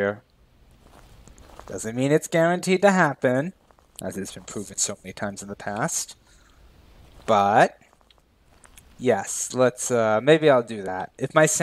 Doesn't mean it's guaranteed to happen, as it's been proven so many times in the past. But, yes, let's, uh, maybe I'll do that. If my